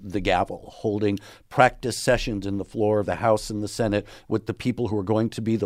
the gavel, holding practice sessions in the floor of the House and the Senate with the people who are going to be the